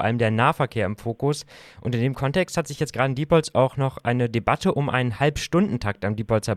allem der Nahverkehr im Fokus. Und in dem Kontext hat sich jetzt gerade in Diepholz auch noch eine Debatte um einen Halbstundentakt am Diepholzer